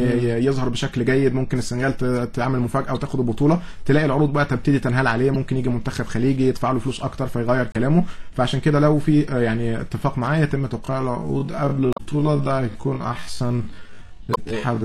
يظهر بشكل جيد ممكن السنغال تعمل مفاجاه وتاخد البطوله تلاقي العروض بقى تبتدي تنهال عليه ممكن يجي منتخب خليجي يدفع له فلوس اكتر فيغير كلامه فعشان كده لو في آه، يعني اتفاق معاه يتم توقيع العقود قبل البطوله ده هيكون احسن لاتحاد